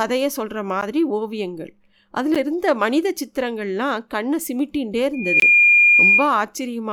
கதையை சொல்கிற மாதிரி ஓவியங்கள் அதில் இருந்த மனித சித்திரங்கள்லாம் கண்ணை சிமிட்டின்ண்டே இருந்தது ரொம்ப ஆச்சரியமாகவும்